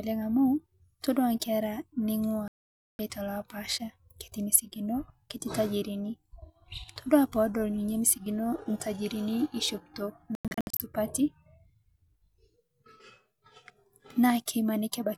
oleng amu itodua nkeraa neing'ua lmareeta lopaasha ketii misikinoo ketii ltaajirini. Itodua poo odol nenia misikinoo ltaajirini eishopitoo naankan supati naa keimaniki abaaki